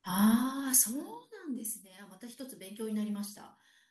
ああ、そうなんですね。あ、また一つ勉強になりました。